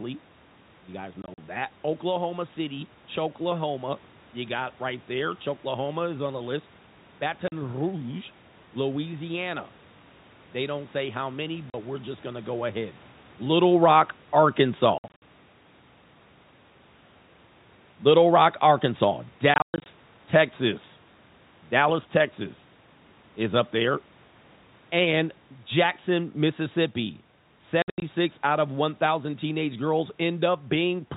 you guys know that. Oklahoma City, Choklahoma. You got right there. Choklahoma is on the list. Baton Rouge, Louisiana. They don't say how many, but we're just going to go ahead. Little Rock, Arkansas. Little Rock, Arkansas, Dallas, Texas. Dallas, Texas is up there. And Jackson, Mississippi. 76 out of 1,000 teenage girls end up being